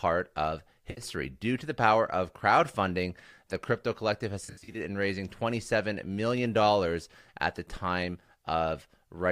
part of history. Due to the power of crowdfunding, the crypto collective has succeeded in raising $27 million at the time of writing.